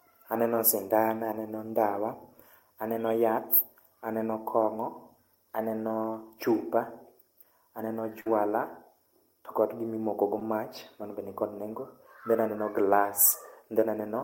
Aneno sindan, aneno ndawa, aneno yath, aneno kong'o, aneno chupa, aneno jwala to kod gimimoko go mach, mano be nikod nengo, then aneno glass, then aneno